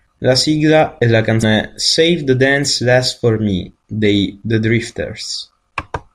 La sigla è la canzone "Save The Dance Last For Me" dei The Drifters.